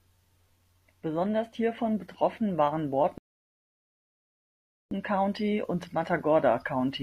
Besonders hiervon betroffen waren Wharton County und Matagorda County.